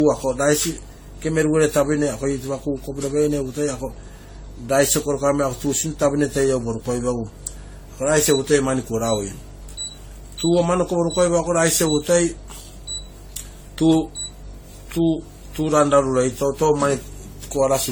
toi tuu ranraru rei,